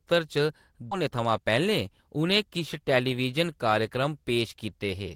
खेतर च होने थमां पैह्‌‌‌लें, उʼनें किश टैलीविजन कार्यक्रम पेश कीते हे।